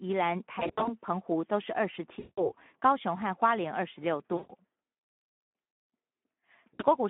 宜兰、台东、澎湖都是二十七高雄和花莲二十六度。国股